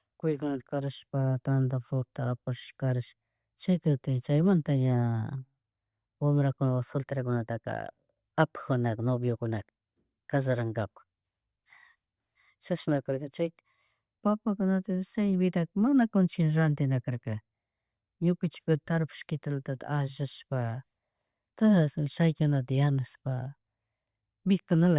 cuyikunata karshpa tanda, fruta apshpa karash chaykutin chaymanta ña, wambrakuna solterakunata apakunaka ñoviokuna casharanapak, chashan karkkachay, papakuna chay vidaka mana ñukanchik randina karka, ñukanchika tarpushkitalatita ashllashpa, chaykakunata yanushpa mikunalakajarka,